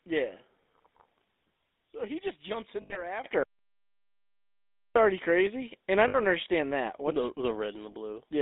yeah. So he just jumps in after already crazy, and I understand that. What's the, the red and the blue?